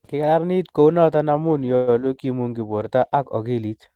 Kigarananiit kounoton amuun yoluu kimungi borto ak okiliit.